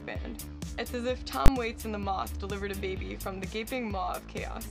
band, it's as if Tom Waits and the Moth delivered a baby from the gaping maw of chaos.